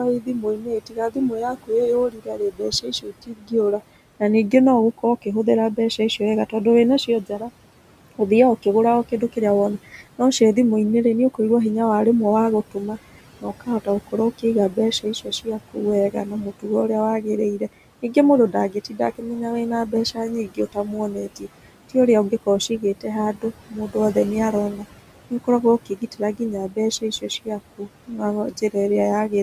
ii thimũ-inĩ, tiga thimũ yaku yũrire rĩ, mbeca icio itingĩũra. Na ningĩ no ũgũkorwo ũkĩhũthĩra mbeca icio wega. Tondũ wĩna cio njara ũthiaga ũkĩgũra o kĩndũ kĩrĩa wona. No ciĩ thimũ-inĩ rĩ, nĩ ũkũigua hinya wa rĩmwe wa gũtũma, na ũkahota gũkorwo ũkĩiga mbeca icio ciaku wega na mũtugo ũrĩa wagĩrĩire. Nyingĩ mũndũ ndangĩtinda akĩmenya wĩna mbeca nyingĩ ũtamuonetie. Ti ũrĩa ũngĩkorwo ũcigĩte handũ mũndũ wothe nĩ arona. Nĩ ũkoragwo ũkĩgitĩra nginya mbeca icio ciaku na njĩra ĩrĩa yagĩrĩire.